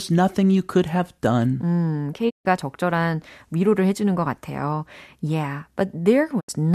was nothing you could have done. 음, 케이트가 적절한 위로를 해주는 것 같아요. Yeah, but there was